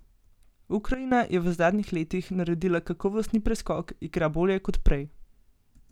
Ukrajina je v zadnjih letih naredila kakovostni preskok, igra bolje kot prej.